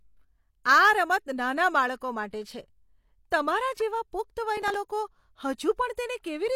આ રમત નાના બાળકો માટે છે. તમારા જેવા પુખ્ત વયના લોકો હજુ પણ તેને કેવી